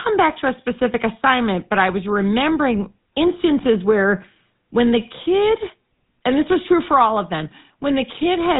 come back to a specific assignment, but I was remembering instances where when the kid and this was true for all of them, when the kid had